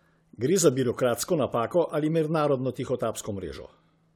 Gre za birokratsko napako ali mednarodno tihotapsko mrežo?